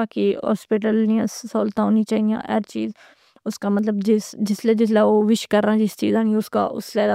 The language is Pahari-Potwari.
باقی ہوسپٹل نیاں سہولتاں ہونی چائینیاں، ہر چیز اس کا مطلب جسلے جسلے او وش کرناں جس چیزا نیں اس کا اس سے ذیادہ